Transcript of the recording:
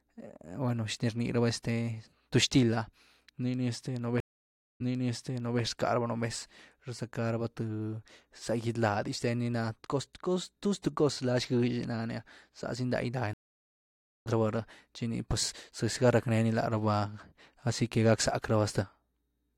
bueno, ni rnii raba este tub-xtil ah nii ni este nú vez rckaa raba nú vez rzacka raba th za gyd lady xten ni na th coz- th coz, tuzy th coz lazgëxy nani, zazy nday lady rabá rh tchi ni pues zëzy ga rack nee ni láh raba ahora si que gackzack rabá ztë.